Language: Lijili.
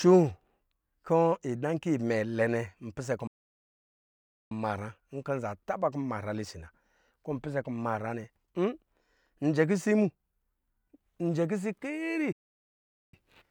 kɔ idankɔ imɛ lɛɛ nɛ upisɛ kɔ m manyra nkɔ nmza taba kɔ manyra lisi ma kɔ npisɛ kɔ manyra nɛ m njɛ kisi mu njɔ̄ kisi keeri